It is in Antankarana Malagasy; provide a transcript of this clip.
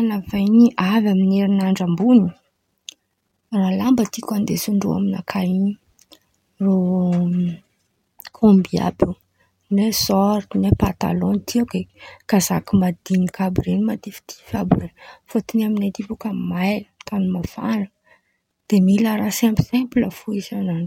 man̈ana vahin̈y avy amy herinandra ambon̈y, raha lamba tiako andesindreo aminakà in̈y irô kômby àby io ne sôrty ne patalôn tiako e! Kazaka madin̈iky àby ren̈y matifitify àby io fôtiny amin̈ay bôka may, tan̈y mafan̈a de mila raha simpisimpla fo isan'andra